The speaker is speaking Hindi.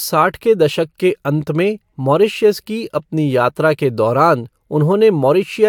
साठ के दशक के अंत में मॉरीशस की अपनी यात्रा के दौरान उन्होंने मॉरिशियाई